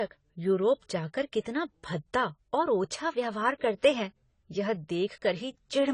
Europe जा कर कितना भद्दा और ओछा व्यवहार करते हैं, यह देख कर ही चिढ़